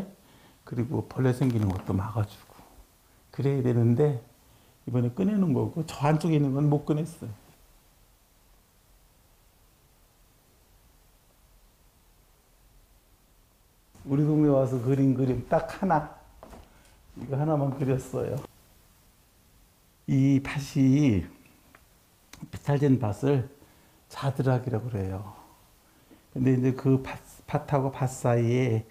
그리고 벌레 생기는 것도 막아주고 그래야 되는데 이번에 꺼내는 거고 저 안쪽에 있는 건 못 꺼냈어요. 우리 동네 와서 그린 그림 딱 하나 이거 하나만 그렸어요. 이밭이 배탈된 밭을 자드락이라고 그래요. 근데 이제 그 팥, 팥하고 밭 사이에